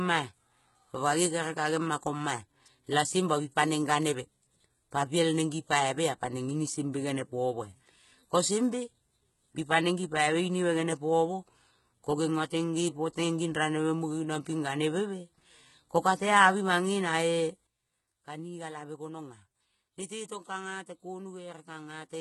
pagei gere kagema koma-a la semba pi paneng ganebe pa piel neng gipaivea. Neng ini sembe gene pomoa ko gengo teng gepo teng nging raneve muge geniong ganeveme ko katea bing nae kaninga lave gononga. Nete tong kang ate konoge ere kang